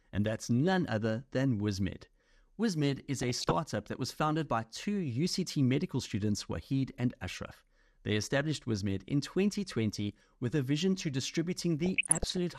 and that's none other than WizMed. WizMed is a startup that was founded by two UCT medical students, Wahid and Ashraf. They established WizMed in 2020 with a vision to distributing the absolute